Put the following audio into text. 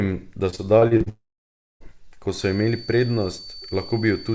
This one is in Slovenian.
da so dali dva ko so imeli prednost, lahko bi ju tudi